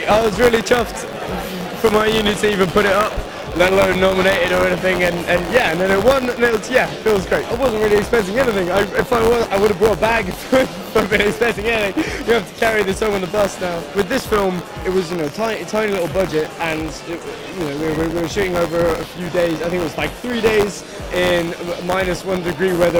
I was really chuffed for my uni to even put it up let alone nominated or anything. And, and yeah, and then it won, and it was, yeah, it was great. I wasn't really expecting anything. I, if I was, I would have brought a bag if, I'd been expecting anything. You have to carry this home on the bus now. With this film, it was, you know, tiny, tiny little budget, and, it, you know, we, we, we were shooting over a few days. I think it was like three days in minus one degree weather